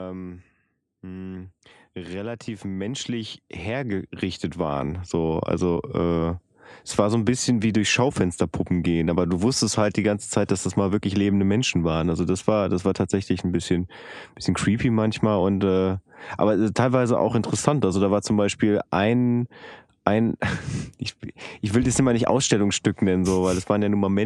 Ähm, mh, hm, relativ menschlich hergerichtet waren. So, also äh, es war so ein bisschen wie durch Schaufensterpuppen gehen, aber du wusstest halt die ganze Zeit, dass das mal wirklich lebende Menschen waren. Also das war, das war tatsächlich ein bisschen, bisschen creepy manchmal und äh, aber äh, teilweise auch interessant. Also da war zum Beispiel ein ein, ich, ich will das immer nicht Ausstellungsstück nennen, so, weil das waren ja nun mal